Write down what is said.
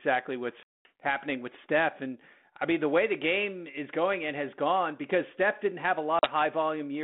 exactly what's happening with Steph. And I mean, the way the game is going and has gone, because Steph didn't have a lot high volume